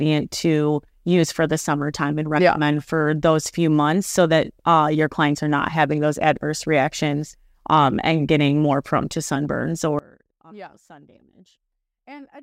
to use for the summertime and recommend yeah. for those few months so that uh, your clients are not having those adverse reactions um, and getting more prone to sunburns or